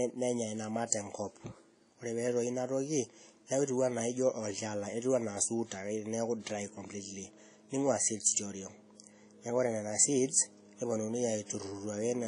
inamat enkop oree peetoyu inatoki netuu anaa olchala etuu anaa esuut neaku Dry completely. ning'uaa seeds tioring' neaku oree nena seeds newuonini aituru nena